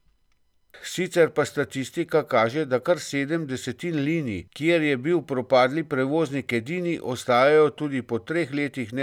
Sicer pa statistika kaže, da kar sedem desetin linij, kjer je bil propadli prevoznik edini, ostajajo tudi po treh letih